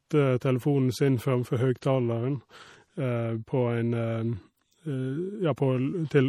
satte telefonen sin framfor høgtaleren, på en, ja, på l til